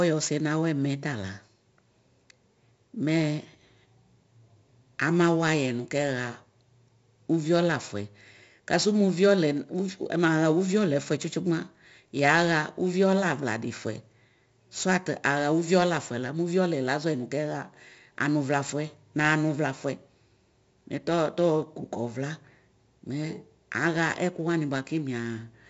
yɔsi nawʋ ɛmɛ tala mɛ ama wayɛ nʋ kɛxa ʋviɔla fʋɛ kasʋ mʋ ʋviɔlɛ ɛmaxa ʋnɔla fʋɛ tsʋtsʋgba yaxa ʋviɔlavla difʋɛ sʋat axa ʋviɔlafʋɛla mʋviɔlaɛ azɔyɛ nʋ kɛxa anʋvla fʋɛ naxa anʋ vlafʋɛ mɛtɔtɔ kʋka UCLA mɛ axa ɛkʋwani bʋakʋ miazi